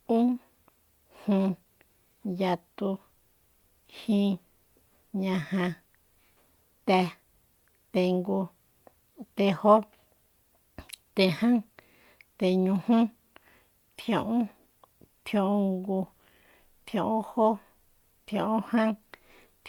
ún jun yatu jin ñaja te tengu tejo tejan teñujú tjia'ún tjia'úngu tjia'únjó tjia'únjan